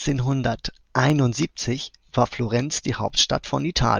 achtzehnhunderteinundsiebzig war Florenz die Hauptstadt von Italien.